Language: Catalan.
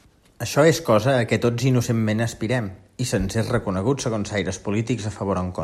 Això és cosa a què tots innocentment aspirem, i se'ns és reconegut segons aires polítics a favor o en